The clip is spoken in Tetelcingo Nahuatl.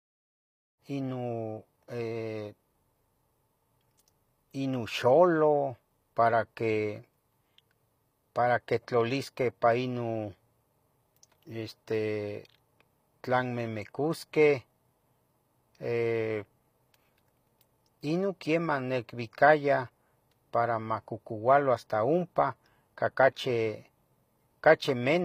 comatl, ino eh, ino xoloh para que para quetlaisqueh ipa ino este tlanmemecusqueh, eh, ino quiema nicbicaya para ma cocoualo hasta umpa ca cachi cachi